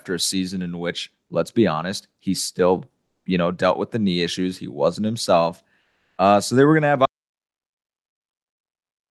a season in which, let's be honest, he still, you know, dealt with the knee issues. He wasn't himself. Uh, so they were going to have